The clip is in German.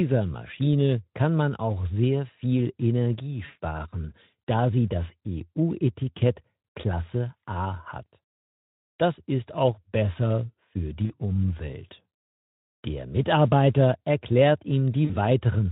dieser Maschine kann man auch sehr viel Energie sparen, da sie das EU-Etikett Klasse A hat. Das ist auch besser für die Umwelt. Der Mitarbeiter erklärt ihm die weiteren